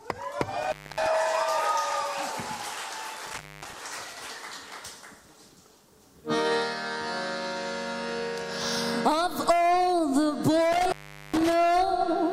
Of all the boys known,